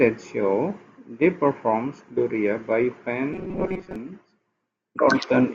that show, they performed "Gloria" by Van Morrison's Northern